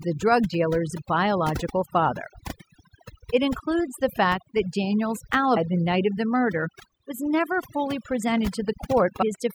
the drug dealer's biological father. It includes the fact that Daniels' alibi the night of the murder was never fully presented to the court by his